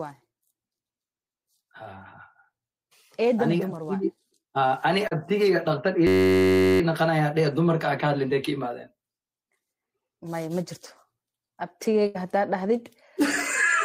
waay ah. eedan dumar waay ah, ani abtigayga dhaktar ii naqanayaa dhehe dumarka a ka hadli intay ka imaadeen may ma jirto abtigayga haddaa dhahdid